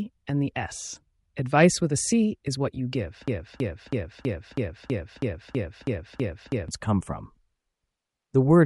and the S. Advice with a C is what you give, words come from? The word